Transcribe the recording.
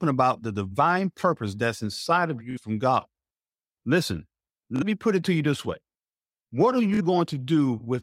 about the divine purpose that's inside of you from God. Listen, let me put it to you this way. What are you going to do with